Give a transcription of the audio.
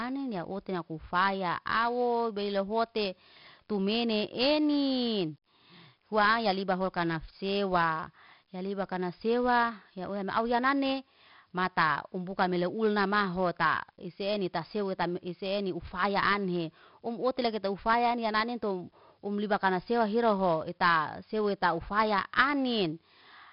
anin, ya oti na kufaya. Awo belehote tumene enin, hua aya liba lokanasewa. Ya liba kanawsewa, ya uhemi awo yanane. Mata umbuka maleu ulna maho ta, iseni taseu ta ise eni ufaya ane. Omote lakita ufaya ane ya nane ntum, umliba kanasewa hiroho, ita sewe ta ufaya anin.